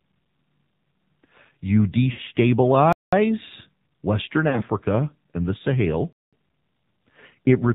You destabilize Western Africa and the Sahel it